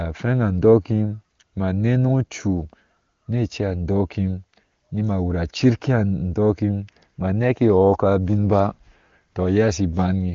afeŋ andɔkim na nenu ocu ne ece andokim nima wur a air ki he adokim ma neke a ɔɔk abinba, tɔ iye ash iban ye